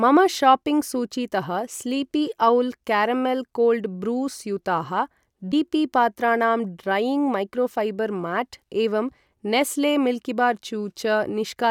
मम शाप्पिङ्ग् सूचीतः sleepy owl caramel cold brew स्यूताः, डी पी पात्राणां ड्रैयिङ्ग् मैक्रोफैबर् माट् एवं नेस्ले मिल्किबार चू च निष्कासय।